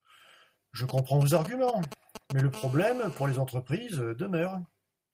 Je comprends vos arguments, mais le problème, pour les entreprises, demeure.